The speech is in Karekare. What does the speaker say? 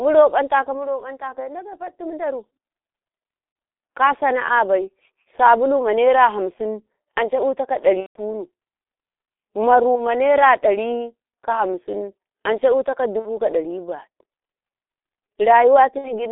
muroɓan tatau muroɓantako Ndage fattin Ndaru kasana'a bai sabulu ma naira hamsin anco itakau ɗari kunu, maru nira ɗari ka hamsin anca ita ta ko dubu ka ɗari baɗu, rayuwatimi gid